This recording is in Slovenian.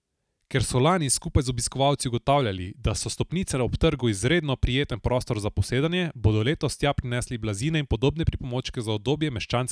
Ker so lani skupaj z obiskovalci ugotavljali, da so stopnice ob trgu izredno prijeten prostor za posedanje, bodo letos tja prinesli blazine in podobne pripomočke za udobje meščanskih